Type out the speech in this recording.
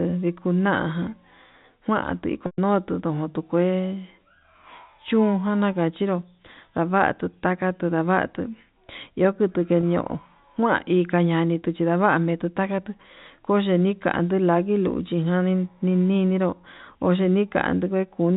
njuna kuanti kodo tuno'o tu kue chún nakachinró ndavatu katatu navatu, iho kutu kee ñou kuan inka nami ndavametu takatuu konyendi kandii langui niluchi janii ni nininró oyenikandi kueni